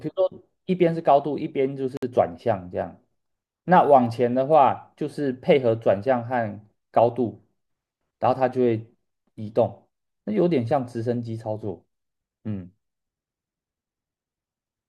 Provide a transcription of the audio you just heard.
比如说一边是高度，一边就是转向这样。那往前的话，就是配合转向和高度，然后它就会移动，那有点像直升机操作。嗯，